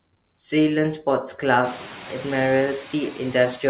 Ceylon Sports Club Admiralty Industrial